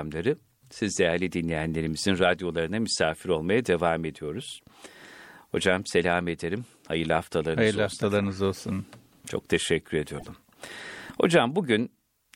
akşamları siz değerli dinleyenlerimizin radyolarına misafir olmaya devam ediyoruz. Hocam selam ederim. Hayırlı haftalarınız Hayırlı olsun. Hayırlı haftalarınız olsun. Çok teşekkür ediyorum. olun. Hocam bugün